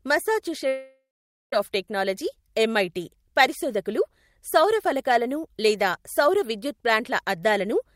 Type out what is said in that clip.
Massachusetts of Technology, MIT, పరిశోధకులు సౌర ఫలకాలను లేదా సౌర విద్యుత్ ప్లాంట్ల అద్దాలను